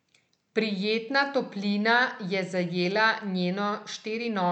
Prijetna toplina je zajela njeno štirinožno